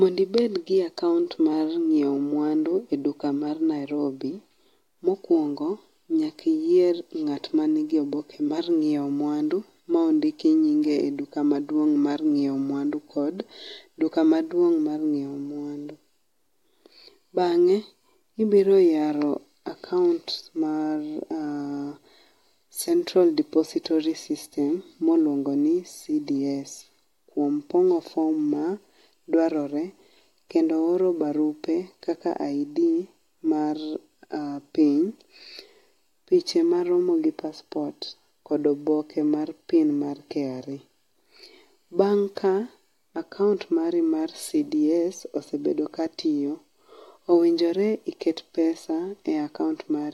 Mondo ibed gi akaont mar nyiewo mwandu e duka mar Nairobi, mokuongo nyaka iyier ng'at man gi oboke mar nyiewo mwandu mo diki nyinge e duka maduong' mar nyiewo mwandu kod duka maduong' mar nyiewo mwandu. Bang' ibiro yawo akaont mar Central Depository System, miluongo ni CDS kuom pong'o form maduarore kendo oro barupe kaka ID mar piny picha maromo gi passport kod oboke mar pin mar KRA. Bang' ka akaont mari mar CDS osebedo ka tiyo, owinjore iket pesa e akaont mari